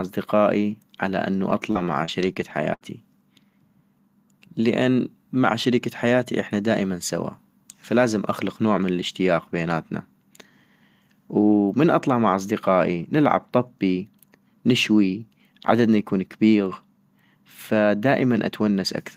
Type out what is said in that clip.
اصدقائي ، على انو اطلع مع شريكة حياتي - لان مع شريكة حياتي احنا دائما سوا، فلازم اخلق نوع من الاشتياق بيناتنا، ومن اطلع مع اصدقائي نلعب طبي، نشوي، عددنا يكون كبيغ فدائما اتونس اكثغ